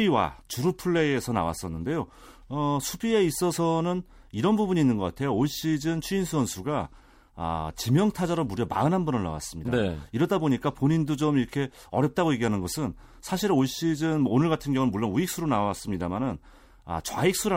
수비와 주루 플레이에서 나왔었는데요. 어, 수비에 있어서는 이런 부분이 있는 것 같아요. 올 시즌 추인수 선수가 아, 지명 타자로 무려 41번을 나왔습니다. 네. 이러다 보니까 본인도 좀 이렇게 어렵다고 얘기하는 것은 사실 올 시즌 뭐 오늘 같은 경우는 물론 우익수로 나왔습니다만은 아, 좌익수라는